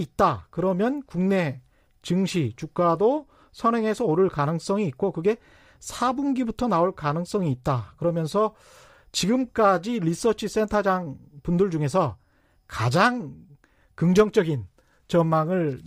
있다. 그러면 국내 증시 주가도 선행해서 오를 가능성이 있고 그게 4분기부터 나올 가능성이 있다. 그러면서 지금까지 리서치 센터장 분들 중에서 가장 긍정적인 전망을